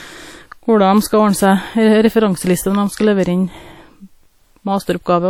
Hvordan dem skal ordne seg referanseliste når dem skal levere inn masteroppgave